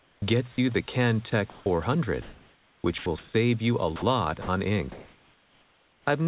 gets you the Cantech 400, which will save you a lot on ink. I've